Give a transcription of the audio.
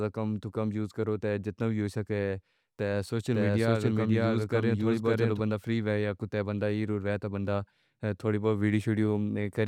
کم تو کم یوز کرو تے جتنا وی ہو سکے تے سوشل میڈیا کم یوز کریں تھوڑی بہت چلو بندہ فری بییا یا کتے بندائ رہ رے تے بندہ تھوڑی بہت ویڈیو شیڈیو ویکھری